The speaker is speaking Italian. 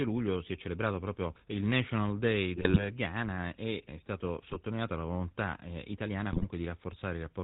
luglio si è celebrato proprio il National Day del Ghana e è stato sottolineata la volontà eh, italiana comunque di rafforzare i